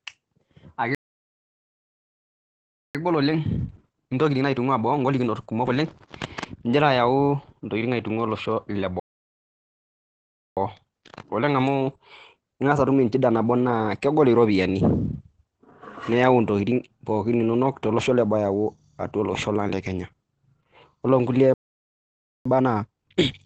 Aa kegol oleng entokitin entokitin egira ayawu ntokitin entungua olosho lee boo oleng amu eng'as atum shida nabo naa kegol eropiani ore sii nkulie mbaa